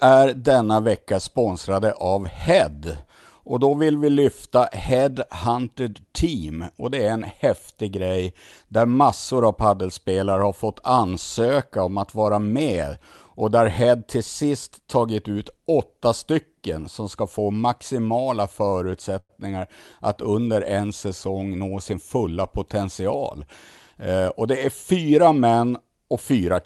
är denna vecka sponsrade av Head. Och då vill vi lyfta Headhunted Team och det är en häftig grej där massor av paddelspelare har fått ansöka om att vara med och där Head till sist tagit ut åtta stycken som ska få maximala förutsättningar att under en säsong nå sin fulla potential. Eh, och det är fyra män och fyra